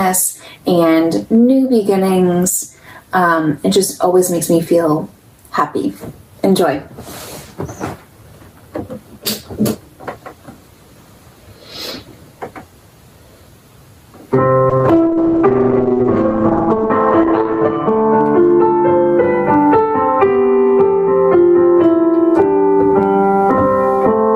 and new beginnings. Um, it just always makes me feel happy. Enjoy.